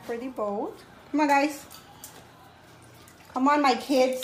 for the boat. Come on, guys. Come on, my kids.